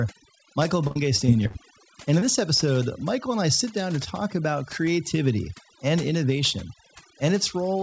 Michael Bungay Stanier And in this episode, Michael and I sit down to talk about creativity and innovation and its role